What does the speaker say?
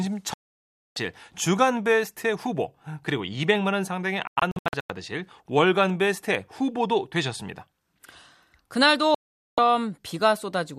등심 받으실 주간 베스트의 후보 그리고 200만 원 상당의 안마자 받으실 월간 베스트의 후보도 되셨습니다. 그날도 오늘처럼 비가 쏟아지고